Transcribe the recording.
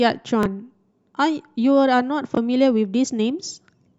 Yat Chuan you are not familiar with these names